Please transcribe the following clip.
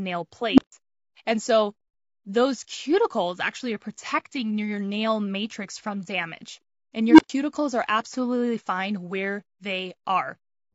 nail plate. And so those cuticles actually are protecting your nail matrix from damage. And cuticles are absolutely fine where they are.